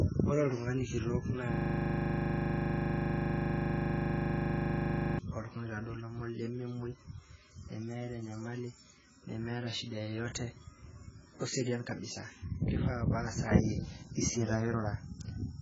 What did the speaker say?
Ore oltungani kitok naa , oltungani taa duo lememwoi ,nemeeta enyamali , nemeeta shida yeyote ,oserian kabisa. Kifaa paa isai isiet ake irura